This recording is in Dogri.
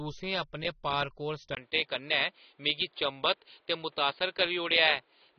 तुसें अपने पार्कौर स्टंटें कन्नै मिगी चंभत ते मुतासर करी ओड़ेआ ऐ